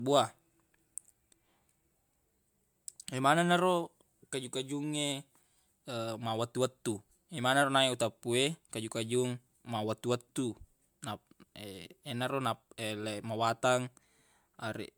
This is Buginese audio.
nabbua yemanenna ro kaju-kajungnge mawwettu-wettu ye maneng naq e uteppu e kaju-kajung ma wettu-wettu nap- yenaro nap- lei- mawatang